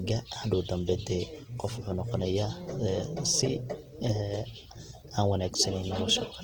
hadow dambe dee qof wuxu noqonaya sii wanagsaneyn oo nolasha